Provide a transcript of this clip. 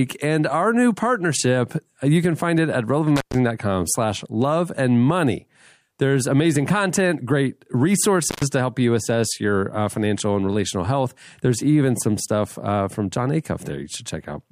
and our new partnership. You can find it at relevantmagazine.com slash love and money. There's amazing content, great resources to help you assess your uh, financial and relational health. There's even some stuff uh, from Jon Acuff there you should check out.